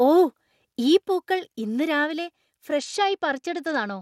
ഓ! ഈ പൂക്കൾ ഇന്ന് രാവിലെ ഫ്രഷ് ആയി പറിച്ചെടുത്തതാണോ?